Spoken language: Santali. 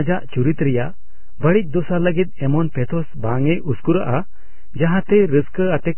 ᱟᱡᱟᱜ ᱪᱩᱨᱤᱛ ᱨᱮᱱᱟᱜ ᱵᱟᱹᱲᱤᱡ ᱫᱚᱥᱟ ᱞᱟᱹᱜᱤᱫ ᱮᱢᱚᱱ ᱯᱮᱛᱷᱳᱥ ᱵᱟᱝᱮ ᱩᱥᱠᱩᱨ ᱟᱜᱼᱟ ᱡᱟᱦᱟᱸ ᱛᱮ ᱨᱟᱹᱱᱟᱹᱥᱠᱟ